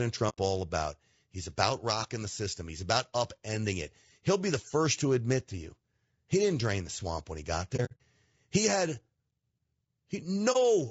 Trump all about? He's about rocking the system. He's about upending it. He'll be the first to admit to you. He didn't drain the swamp when he got there. He had he, no